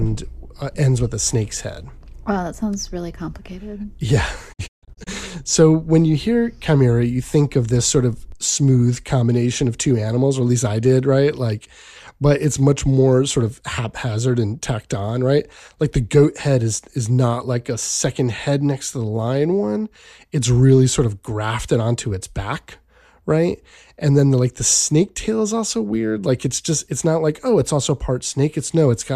end, uh, ends with a snake's head. Wow, that sounds really complicated. Yeah, yeah. So when you hear chimera, you think of this sort of smooth combination of two animals, or at least I did, right? Like, but it's much more sort of haphazard and tacked on, right? Like the goat head is is not like a second head next to the lion one. It's really sort of grafted onto its back, right? And then the, like the snake tail is also weird. Like it's just it's not like oh, it's also part snake. It's no, it's got